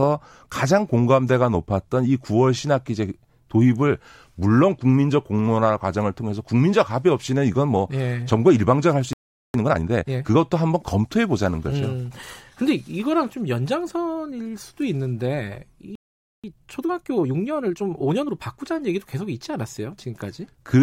가장 공감대가 높았던 이 9월 신학기제 도입을 물론 국민적 공론화 과정을 통해서 국민적 합의 없이는 이건 뭐 예. 정부가 일방적 으로할 수 있는 건 아닌데 예. 그것도 한번 검토해 보자는 거죠. 음. 근데 이거랑 좀 연장선일 수도 있는데 이 초등학교 6년을 좀 5년으로 바꾸자는 얘기도 계속 있지 않았어요 지금까지?